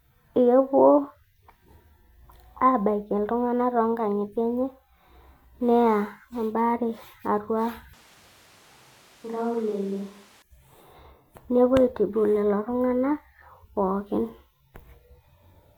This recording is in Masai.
epuoi aabaiki iltunganak toonkang'itie neya embaare atua inkaulele nepuo aitubulu lelo tunganak pookin.